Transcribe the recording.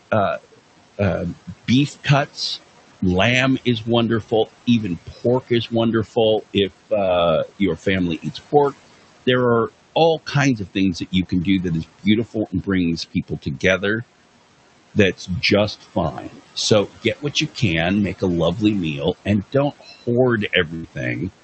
uh, uh, beef cuts. Lamb is wonderful. Even pork is wonderful if uh, your family eats pork. There are all kinds of things that you can do that is beautiful and brings people together that's just fine. So get what you can, make a lovely meal, and don't hoard everything